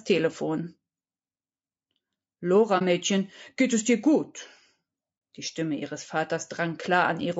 Telefon. Laura, Mädchen, geht es dir gut? Die Stimme ihres Vaters drang klar an ihre